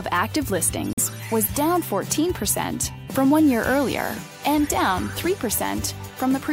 active listings was down 14% from one year earlier and down 3% from the